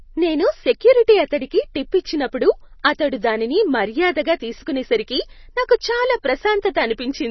నేను సెక్యూరిటీ అతడికి టిప్ ఇచ్చినప్పుడు, అతడు దానిని మర్యాదగా తీసుకునేసరికి నాకు చాలా ప్రశాంతత అనిపించింది.